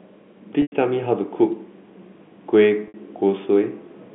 please tell me how to cook Kueh Kosui